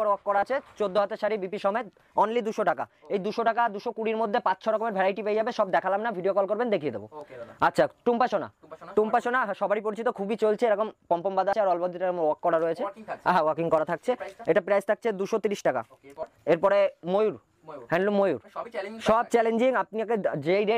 walk করা আছে চোদ্দ হাতের শাড়ি বিপি সমেত অনলি দুশো টাকা এই দুশো টাকা দুশো কুড়ির মধ্যে পাঁচ ছ রকমের ভ্যারাইটি পেয়ে যাবে সব দেখালাম না ভিডিও কল করবেন দেখিয়ে দেবো আচ্ছা টুম্পা সোনা টুম্পা সোনা সবারই পরিচিত খুবই চলছে এরকম পম্পম বাঁধা আছে আর অল্প দুটা ওয়াক করা রয়েছে হ্যাঁ ওয়াকিং করা থাকছে এটা প্রাইস থাকছে দুশো টাকা এরপরে ময়ূর হ্যান্ডলুম ময়ূর মানে সব চ্যালেঞ্জিং আপনাকে যেই রেট